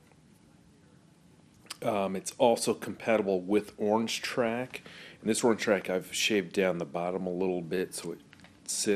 Um, it's also compatible with Orange Track. And this Orange Track I've shaved down the bottom a little bit so it